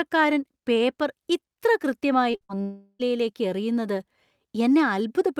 പത്രക്കാരൻ paper ഇത്ര കൃത്യമായി ഒന്നാം നിലയിലേക്ക് എറിയുന്നത് എന്നെ അത്ഭുതപ്പെടുത്തുന്നു.